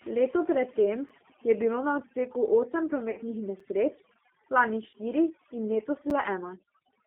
Leto pred tem je bilo na odseku osem prometnih nesreč, lani štiri in letos le ena.